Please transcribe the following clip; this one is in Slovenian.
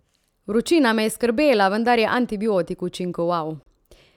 Vročina me je skrbela, vendar je antibiotik učinkoval.